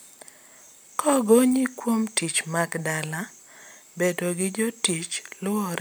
kogonyi kwom tich mag dala, bedo gi jotich' luore